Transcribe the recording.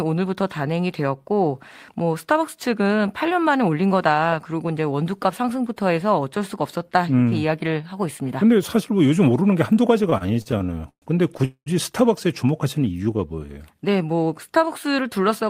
오늘부터 단행이 되었고 뭐 스타벅스 측은 8년 만에 올린 거다. 그리고 이제 원두값 상승부터 해서 어쩔 수가 없었다. 이렇게 음. 이야기를 하고 있습니다. 근데 사실 뭐 요즘 오르는 게 한두 가지가 아니잖아요. 근데 굳이 스타벅스에 주목하시는 이유가 뭐예요? 네, 뭐 스타벅스를 둘러싸고